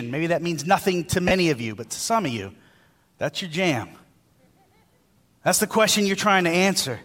Maybe that means nothing to many of you, but to some of you, that's your jam. That's the question you're trying to answer.